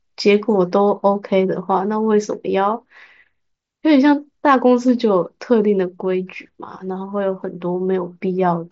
结果都 OK 的话，那为什么要有点像大公司就有特定的规矩嘛？然后会有很多没有必要